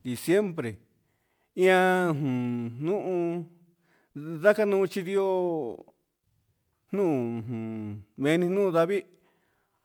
diciembre ian jun nu'ú ndakanu chindió nujun meni no'o ndavii